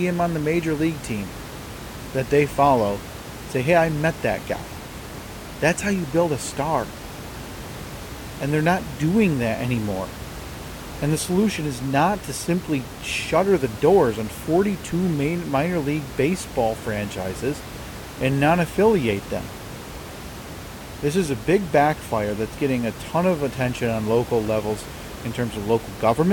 him on the major league team that they follow say, hey, I met that guy. That's how you build a star. And they're not doing that anymore. And the solution is not to simply shutter the doors on 42 main, minor league baseball franchises and non affiliate them. This is a big backfire that's getting a ton of attention on local levels in terms of local government